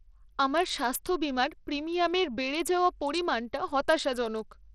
আমার স্বাস্থ্য বীমার প্রিমিয়ামের বেড়ে যাওয়া পরিমাণটা হতাশাজনক।